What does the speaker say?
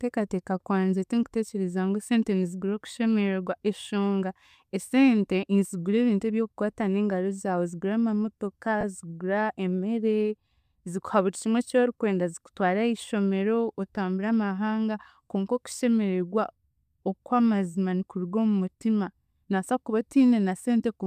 kuteekateeka kwangye tinkuteekyereza ngu esente nizigura okushemeregwa eshonga, esente nizigura ebintu ebyokukwta n'engaro zaawe zigure amamotoka, zigura emere, zikuha buri kimwe eki orikwenda, zikutwara ahiishomero, otambura amahanga konka okushemeregwa okw'amazima nikuruga omu mutima noobaasa kuba otiine na sente konka